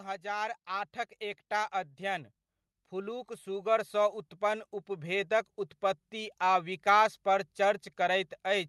हजार आठक एकटा अध्ययन, फ्लूक सुगरसँ उत्पन्न उपभेदक उत्पत्ति आ विकास पर चर्च करैत